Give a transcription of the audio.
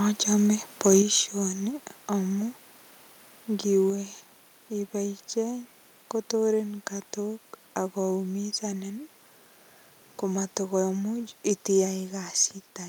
Machame boisoni, amu ngiwe iba icheng, kotorin katok akoumisanin. Koatokoimuch itiyai kasit